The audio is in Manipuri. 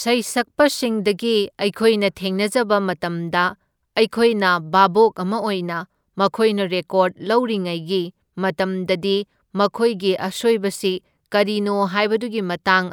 ꯁꯩꯁꯛꯄꯁꯤꯡꯗꯒꯤ ꯑꯩꯈꯣꯏꯅ ꯊꯦꯡꯅꯖꯕ ꯃꯇꯝꯗ ꯑꯩꯈꯣꯏꯅ ꯚꯥꯕꯣꯛ ꯑꯃ ꯑꯣꯏꯅ ꯃꯈꯣꯏꯅ ꯔꯦꯀꯣꯗ ꯂꯧꯔꯤꯉꯩꯒꯤ ꯃꯇꯝꯗꯗꯤ ꯃꯈꯣꯏꯒꯤ ꯑꯁꯣꯏꯕꯁꯤ ꯀꯔꯤꯅꯣ ꯍꯥꯏꯕꯗꯨꯒꯤ ꯃꯇꯥꯡ